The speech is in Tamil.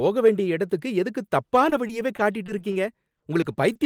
போக வேண்டிய இடத்துக்கு எதுக்கு தப்பான வழியவே காட்டிட்டு இருக்கீங்க. உங்களுக்கு பைத்தியம்